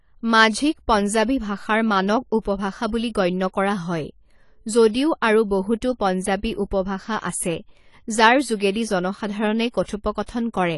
মাঝীক পঞ্জাবী ভাষাৰ মানক উপভাষা বুলি গণ্য কৰা হয় যদিও আৰু বহুতো পঞ্জাবী উপভাষা আছে যাৰ যোগেদি জনসাধাৰণে কথোপকথন কৰে।